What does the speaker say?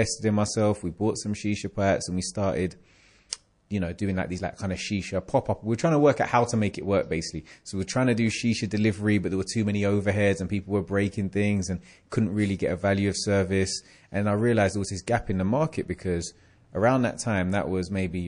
invested in myself. We bought some shisha pipes and we started, you know, doing like these like kind of shisha pop up. We are trying to work out how to make it work basically. So we are trying to do shisha delivery, but there were too many overheads and people were breaking things and couldn't really get a value of service. And I realized there was this gap in the market because around that time, that was maybe